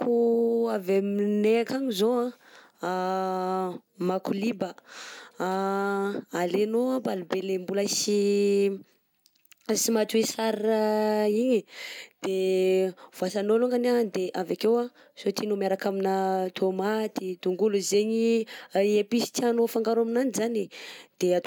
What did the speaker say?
avy amineh akagny zao a makoliba, alenao ampalibe le mbola tsy tsy matoy sara igny e de voasanao alongany de avekeo saotinao miaraka amina taomaty, tongolo zegny épices tianao afangaro aminanjy zany e, de